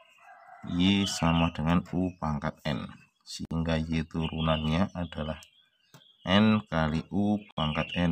Y sama dengan U pangkat N sehingga Y turunannya adalah N kali U pangkat N